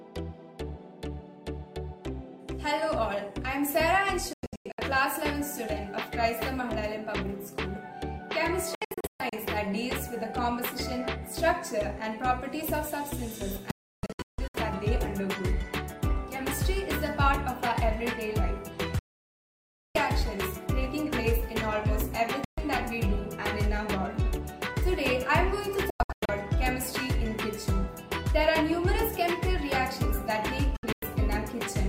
Hello all, I am Serah Ann Shoji, a class 11 student of Christhava Mahilalayam Public School. Chemistry is a science that deals with the composition, structure and properties of substances and with the changes that they undergo. Chemistry is a part of our everyday life. reactions taking place in almost everything that we do and in our body. Today I am going to talk about